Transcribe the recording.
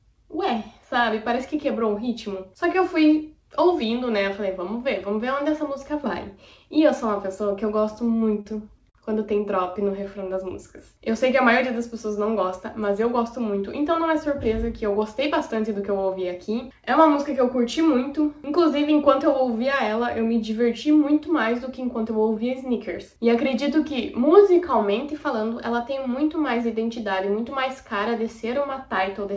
ué, sabe? Parece que quebrou o ritmo. Só que eu fui ouvindo, né? Eu falei, vamos ver, vamos ver onde essa música vai. E eu sou uma pessoa que eu gosto muito quando tem drop no refrão das músicas. Eu sei que a maioria das pessoas não gosta, mas eu gosto muito, então não é surpresa que eu gostei bastante do que eu ouvi aqui. É uma música que eu curti muito, inclusive enquanto eu ouvia ela, eu me diverti muito mais do que enquanto eu ouvia Sneakers. E acredito que, musicalmente falando, ela tem muito mais identidade, muito mais cara de ser uma title, de